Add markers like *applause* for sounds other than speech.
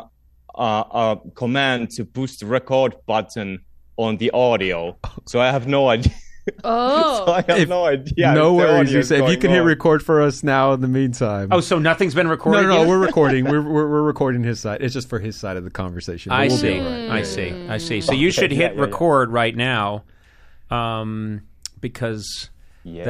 uh, uh, command to push the record button on the audio, so I have no idea. *laughs* Oh, so I have if, no idea. No worries. You if you can on. hit record for us now in the meantime. Oh, so nothing's been recorded. No, no, no we're recording. *laughs* we're, we're, we're recording his side. It's just for his side of the conversation. I we'll see. Right. I see. I see. So oh, you should hit yeah, yeah, record right now, um, because yes,